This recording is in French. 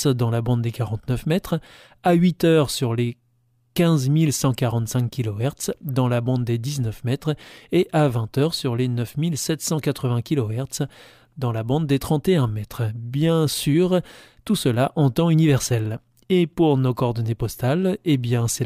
dans la bande des 49 mètres, à 8h sur les 15145 kHz dans la bande des 19 mètres et à 20h sur les 9780 kHz dans la bande des 31 mètres. Bien sûr, tout cela en temps universel. Et pour nos coordonnées postales, eh bien c'est